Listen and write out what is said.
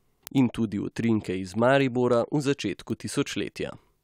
In tudi utrinke iz Maribora v začetku tisočletja.